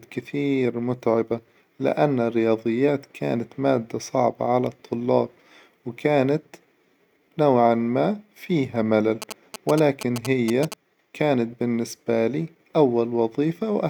كثير متعبة، لأن الرياظيات كانت مادة صعبة على الطلاب، وكانت نوعا ما فيها ملل، ولكن هي كانت بالنسبة لي أول وظيفة